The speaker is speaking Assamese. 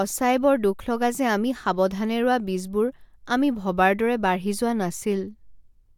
সঁচাই বৰ দুখলগা যে আমি সাৱধানে ৰোৱা বীজবোৰ আমি ভবাৰ দৰে বাঢ়ি যোৱা নাছিল।